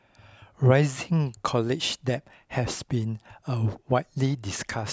rising college debt has been a widely discussed